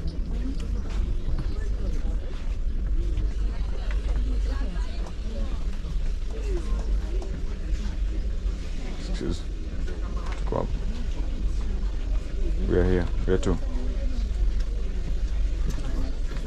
Excuse. Come. on. We are here. We are too.